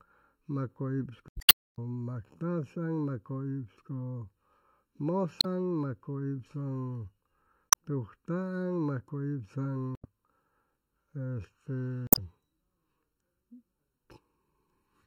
macʉibzcʉmactazaŋ, macʉibzcʉmʉzaŋ, macʉibzaŋtujtaaŋ, macʉibzaŋ este